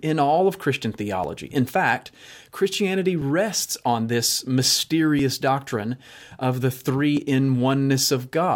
in all of Christian theology. In fact, Christianity rests on this mysterious doctrine of the three in oneness of God.